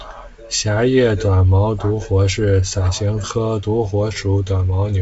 狭叶短毛独活是伞形科独活属短毛